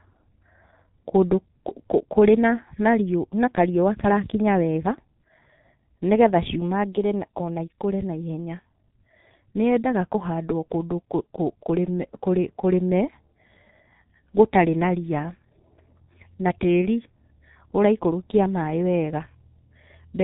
kũndũ kũrĩ na na na kariũa karakinya wega, nĩgetha ciumangĩre ona ikũre naihenya. Nĩ yendaga kũhandwo kũndũ kũrĩme gũtarĩ na ria na tĩri ũraikũrũkia maĩ wega.